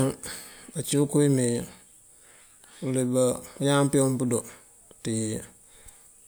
iňan aci uko wi mëmewi wul wi baňaan pewunŋ pëdo ţi